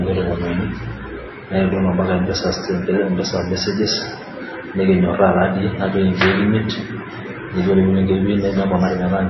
inkeek tomon iuni naitol mpaka empesa message's, nikinyoraa taadii, napik inkeek imiet neponari metaa